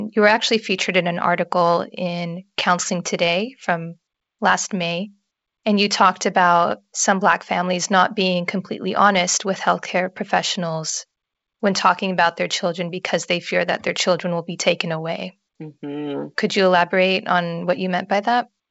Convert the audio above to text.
you were actually featured in an article in Counseling Today from last May. And you talked about some Black families not being completely honest with healthcare professionals when talking about their children because they fear that their children will be taken away. Mm-hmm. Could you elaborate on what you meant by that?